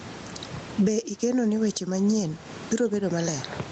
Be igeno ni weche manyien biro bedo maler?